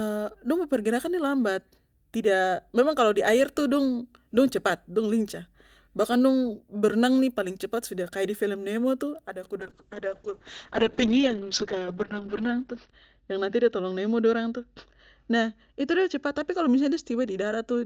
dong pu pergerakan nih lambat tidak memang kalo di air dong dong cepat dong lincah bahkan dong berenang nih paling cepat sudah kaya di film nemo ada kuda ada ku ada penyu yang suka berenang berenang tuh yang nanti de tolong nemo dong tuh itu de cepat tapi kalo misalnya de su tiba di darat de